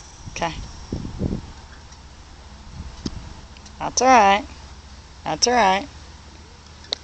Okay. That's all right. That's all right.